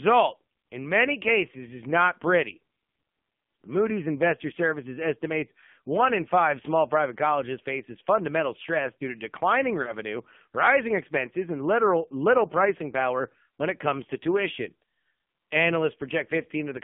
result, in many cases, is not pretty. Moody's Investor Services estimates one in five small private colleges faces fundamental stress due to declining revenue, rising expenses, and literal, little pricing power when it comes to tuition. Analysts project 15 of the